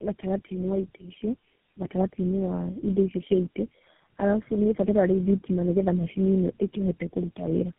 gatagatĩ-inĩ, wa itĩ icio, gatagatĩ-inĩ wa indo icio cia itĩ, arabu nĩ ũgũbatara rĩu thitima nĩ getha macini ĩno ĩkĩhote kũruta wĩra.